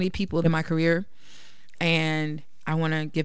many people my career, and I want to give